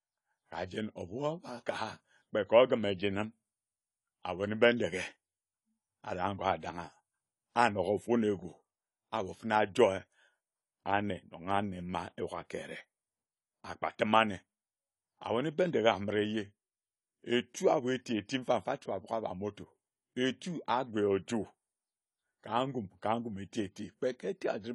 kajen obuoba ka kpe kor ogim ejenim abone Bendeghe areh agor adanga anoka ofu na egu abor fene ajoer anne nagha anne ma atungha kereh akpatima anne. abone Bendeghe abira ejeh etu abor etieti mfamfa atuk abik oba motor etu agbe oju ka ngum ka ngum eti eti, kpe ke etek aji